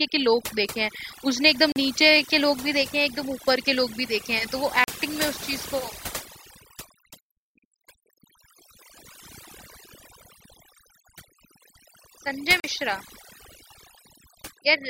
के लोग देखे हैं उसने एकदम नीचे के लोग भी देखे हैं एकदम ऊपर के लोग भी देखे हैं तो वो एक्टिंग में उस चीज को हम्म, संजय मिश्रा यार